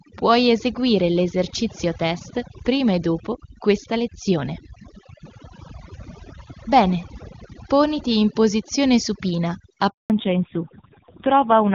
puoi eseguire l'esercizio test prima e dopo questa lezione. Bene, poniti in posizione supina, a pancia in su. Trova una